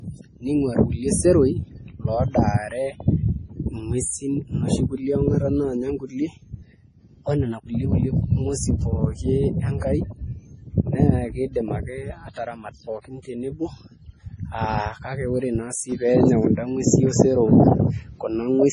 ning'uaa irkulie seroi odaare nguesi inoshi eangata naanya nkulie onena kulie nguesi pookin Enkai naa kiidim ake aataramat pookin tenebo aa kake ore naa sii pee enya kunda nguesi osero